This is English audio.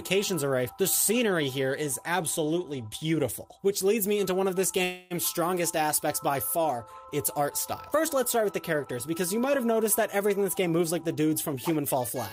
communications array, the scenery here is absolutely beautiful, which leads me into one of this game's strongest aspects by far, its art style. First, let's start with the characters, because you might have noticed that everything in this game moves like the dudes from Human Fall Flat,